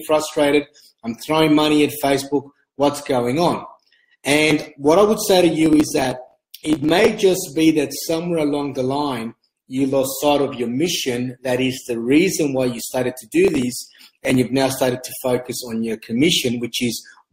frustrated, I'm throwing money at Facebook, what's going on? And what I would say to you is that it may just be that somewhere along the line, you lost sight of your mission. That is the reason why you started to do this. And you've now started to focus on your commission, which is